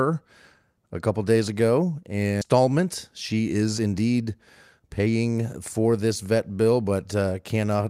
her a couple days ago, and installment. She is indeed paying for this vet bill, but uh, cannot